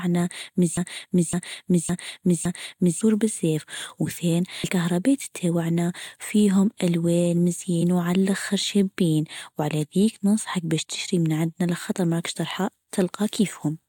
مزيانين بزاف الكهرباء تاوعنا فيهم الوان مزيانين نعلق شابين نصحك باش تشتري من عندنا الخدمات تلقى كيفهم ؟